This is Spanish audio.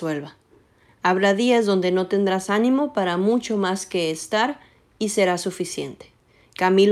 resuelva. Habrá días donde no tendrás ánimo para mucho más que estar y será suficiente. Camilo